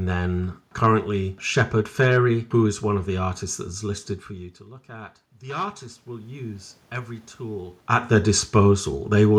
then currently Shepard Fairey, who is one of the artists that is listed for you to look at. The artist will use every tool at their disposal. They will